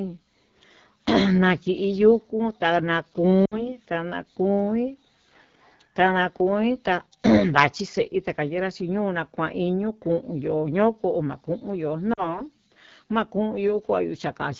tanaki yuku ta'a natoin kana koin nanakoin an vachixe takaye'é nra chiñona nakuaiño kun yo'o yo makona yonokón no maku yo'o chakachí,